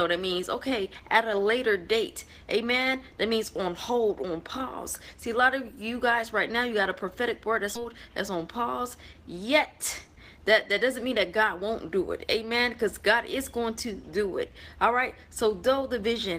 that means okay at a later date amen that means on hold on pause see a lot of you guys right now you got a prophetic word that's that's on pause yet that that doesn't mean that God won't do it amen because God is going to do it all right so though the vision